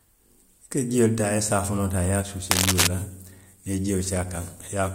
I ka jio le taa i ye saafunoo taa i ye a suusaa i buloo la, i ye jio ke a kaŋ, i ye a